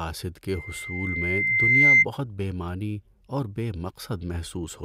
مقاصد کے حصول میں دنیا بہت بے معنی اور بے مقصد محسوس